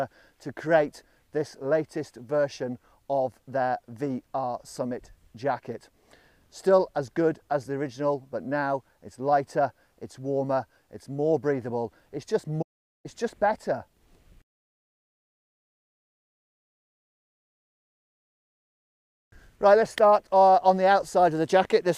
to create this latest version of their VR Summit jacket. Still as good as the original, but now it's lighter, it's warmer, it's more breathable, it's just more, it's just better. Right, let's start uh, on the outside of the jacket, this